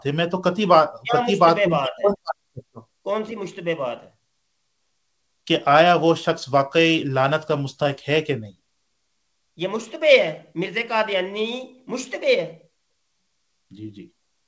है मैं तो कति बात कति बात, बात है कौन सी मुश्तबे बात है कि आया वो शख्स वाकई लानत का मुस्तक है कि नहीं ये मुश्तबे है मिर्जे कादयानी मुश्तबे है जी जी